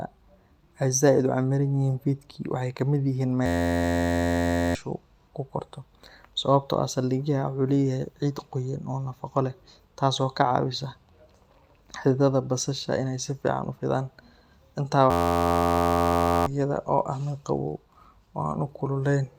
ay Zaid u camiranyihiin fidki waxay ka mid yihiin basashu ku korto, sababtoo ah saldigyaha wuxuu leeyahay ciid qoyan oo nafaqo leh taas oo ka caawisa xididada basasha inay si fiican u fidaan. Intaa saldigyaha oo ah mid qabow oo aan aad u kululayn